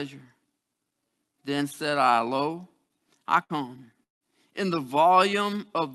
Then said I, Lo, I come in the volume of